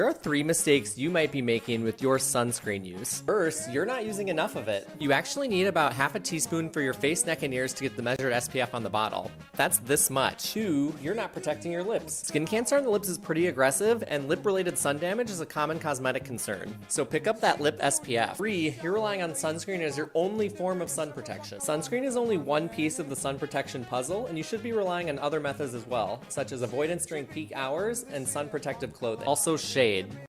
are three mistakes you might be making with your sunscreen use. First, you're not using enough of it. You actually need about half a teaspoon for your face, neck, and ears to get the measured SPF on the bottle. That's this much. Two, you're not protecting your lips. Skin cancer on the lips is pretty aggressive, and lip-related sun damage is a common cosmetic concern. So pick up that lip SPF. Three, you're relying on sunscreen as your only form of sun protection. Sunscreen is only one piece of the sun protection puzzle, and you should be relying on other methods as well, such as avoidance during peak hours and sun protective clothing. Also, shade